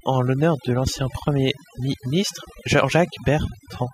en l'honneur de l'ancien premier ministre Jean-Jacques Bertrand.